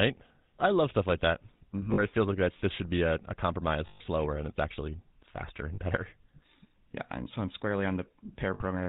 Right. I love stuff like that mm-hmm. where it feels like that this should be a, a compromise slower, and it's actually faster and better. Yeah, I'm so I'm squarely on the pair programming